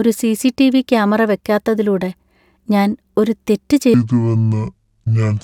ഒരു C. C. T. V. Camera വെക്കാത്തതിലൂടെ ഞാൻ ഒരു തെറ്റ് ചെയ്തുവെന്ന് ഞാൻ